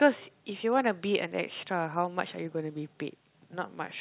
because if you want to be an extra how much are you gonna be paid not much